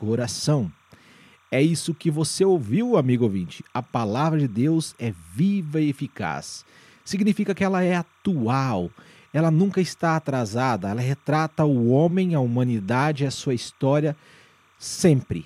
coração. É isso que você ouviu, amigo ouvinte. A palavra de Deus é viva e eficaz. Significa que ela é atual, ela nunca está atrasada, ela retrata o homem, a humanidade, a sua história sempre